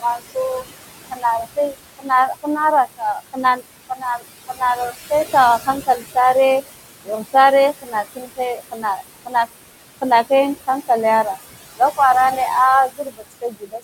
ghuɓaso hinar he hina hinaraka, hinan, hinan, hinanrheka hankal sare ghirsare hanakin hehina thina kk khinakeyen hankalara nhga kwarane ahh ziɗba tsika gida